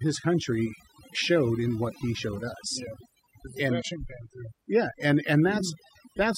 his country showed in what he showed us. Yeah, because the and, came through. Yeah, and and that's mm. that's